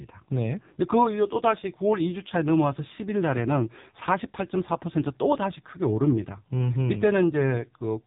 네. 근데 그 이후 또 다시 9월 2주차에 넘어와서 10일 날에는 48.4%또 다시 크게 오릅니다. 음흠. 이때는 이제 그,